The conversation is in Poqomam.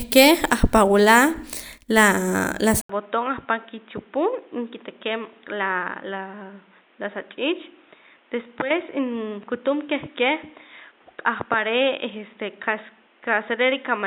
keh ahpa' wula laa la sa botoon ahpa' kichupum y nkitakem laa la la sa ch'iich' después nkutum keh keh ahpare' este qa'sa re'